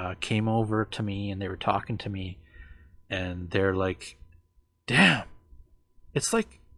uh, came over to me and they were talking to me, and they're like, "Damn, it's like,